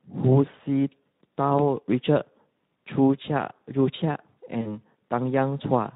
Hu Tsu Tau Richard Chew Chiat and Tanya Chua